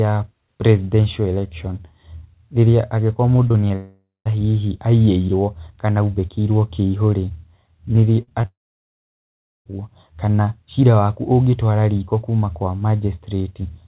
gĩa presidential election rĩrĩa angĩkorwo mũndũ nĩ hihi aiyĩirwo kana aubĩkirwo kĩihũ rĩ, ũguo. Kana cira waku ũngĩtwara riko kuuma kwa Magistrate,